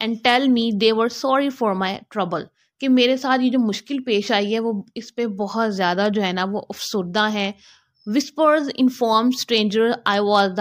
and tell me they were sorry for my trouble कि मेरे साथ ये जो मुश्किल पेश आई है वो इस पर बहुत ज़्यादा जो है ना वो अफसरदा है whispers inform stranger I was